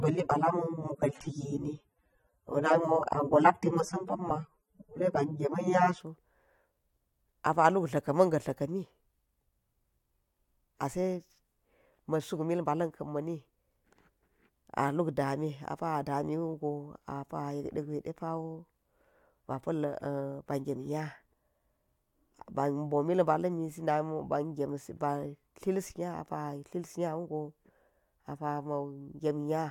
ba̱li ba lam kan ti gini to na miya a ngo lak to misin pamma nkwule ba ngemin nya so apa luk ka̱ man ga̱ dla̱ka̱mi ase suk mill ba̱la̱n kan ma̱ ni a luk dami apa a dami wugo apa yet de gwe de pawo ba pa̱l ba ngem nya ba mbo, namo ba gemsi ba tlasi nya ba tlasiya wo go apa ma̱ gem nya